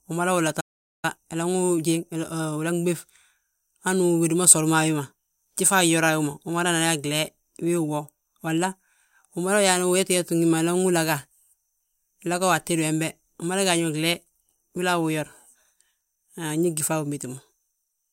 umada wi lota unan wi jiiŋ. Wi nan ɓéŧ, hanu wédi ma soli mo a wi ma, jifaa jjora a wi ma umadana gleey wii wwoo. Walla umada yaa uyeti yetin wi ma hande be wila wu yore, ndi gyíta wi méti mo.